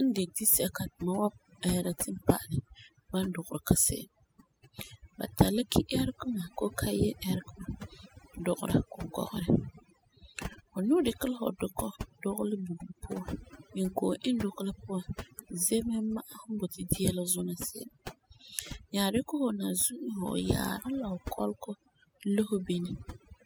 n de disɛka ti ma wan ɛɛra ti n pa'alɛ ba dugeri ka se'em. Ba tari la ki-ɛrigema bee kariyin-ɛrigema dugera kunkɔgerɛ. Fu ni dikɛ la hu dukɔ dugelɛ bugum puan iŋɛ ko'om iŋɛ Duke la puan zemese ma'a hu boti dia la zona se'em nya dikɛ fu nazu'usi, hu yaarum, la fu kɔlekɔ luhe bini